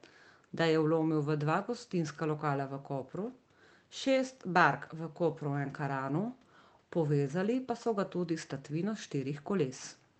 da je vlomil v dva gostinska lokala v Kopru, šest bark v Kopru in Ankaranu, povezali pa so ga tudi s tatvino štirih koles.